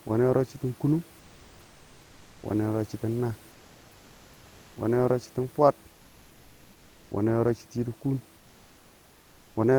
wanɛ yɔrɔ shitin kʊnʊng winɛ yarɔ shitin naa winɛ nyɔrɔ shitin fwaad wene yɔrɔ shitin yɪ kuun wanɛ